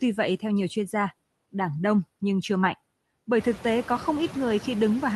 Tuy vậy, theo nhiều chuyên gia, đảng đông nhưng chưa mạnh. Bởi thực tế có không ít người khi đứng vào